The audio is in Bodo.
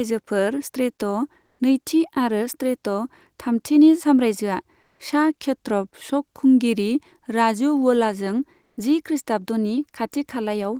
रायजोफोर, स्ट्रेट' नैथि आरो स्ट्रेट' थामथिनि साम्रायजोआ सा क्षत्रप शक खुंगिरि, राजुवुलाजों जि खृष्टाब्दनि खाथि खालायाव